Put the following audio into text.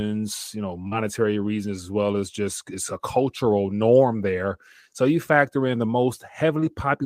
reasons, you know, monetary reasons, as well as just it's a cultural norm there. So you factor in the most heavily populated